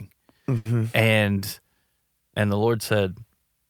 mm-hmm. and and the Lord said,